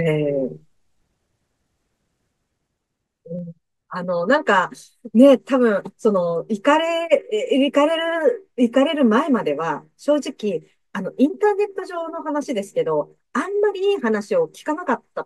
えー、うんあの、なんか、ね、多分、その、行かれ、え行かれる、行かれる前までは、正直、あの、インターネット上の話ですけど、あんまりいい話を聞かなかった